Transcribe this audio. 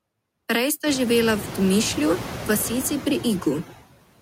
Prej sta živela v Tomišlju, vasici pri Igu.